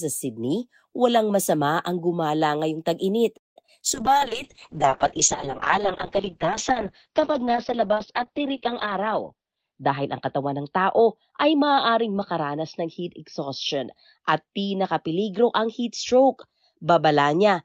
sa Sydney, walang masama ang gumala ngayong tag-init. Subalit, dapat isaalang-alang ang kaligtasan kapag nasa labas at tirik ang araw. Dahil ang katawan ng tao ay maaaring makaranas ng heat exhaustion at pinakapiligro ang heat stroke. Babala niya,